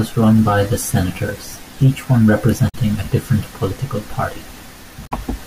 was run by the senators, each one representing a different political party.